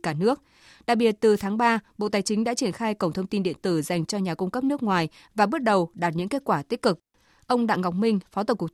cả nước. Đặc biệt từ tháng 3, Bộ Tài chính đã triển khai cổng thông tin điện tử dành cho nhà cung cấp nước ngoài và bước đầu đạt những kết quả tích cực. Ông Đặng Ngọc Minh, Phó Tổng cục